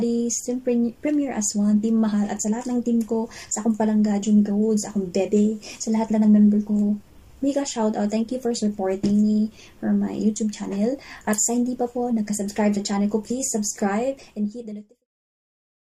Buddies, Team Premier as one, Team Mahal, at sa lahat ng team ko, sa akong palangga, Jumiga Woods, akong bebe, sa lahat lang ng member ko, mega shout out. Thank you for supporting me for my YouTube channel. At sa hindi pa po nagka-subscribe sa channel ko, please subscribe and hit the notification bell para